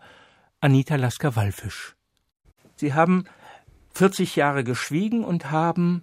Anita Lasker-Wallfisch. Sie haben 40 Jahre geschwiegen und haben